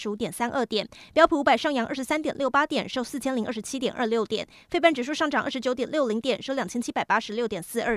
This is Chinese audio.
十五点三二点，标普五百上扬二十三点六八点，收四千零二十七点二六点，费半指数上涨二十九点六零点，收两千七百八十六点四二